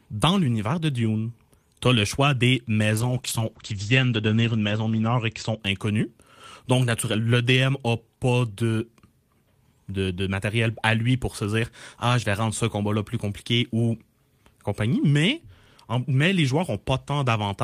dans l'univers de Dune tu as le choix des maisons qui, sont, qui viennent de devenir une maison mineure et qui sont inconnues. Donc, naturellement, le DM n'a pas de, de, matériel à lui pour se dire Ah, je vais rendre ce combat-là plus compliqué ou compagnie. Mais, mais les joueurs n'ont pas tant d'avantages